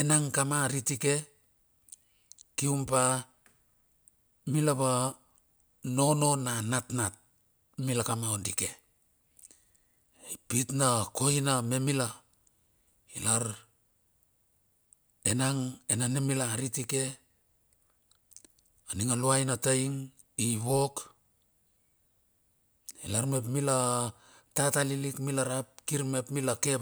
enang kama kariti ke kiuna pa mila va nono na natnat mila kama o dike. E pit na koina me mila i lar enang, enane mila, aritiki. Aning a luai na taing i wok a lar mep mila tatalilik milarap kir mep mila ke